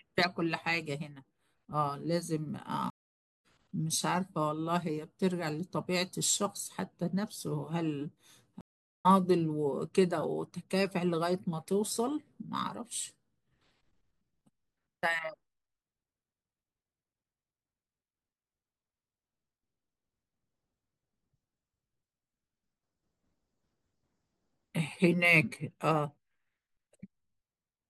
بتبيع كل حاجة هنا اه لازم اه مش عارفة والله هي بترجع لطبيعة الشخص حتى نفسه هل هتناضل وكده وتكافح لغاية ما توصل ما اعرفش هناك اه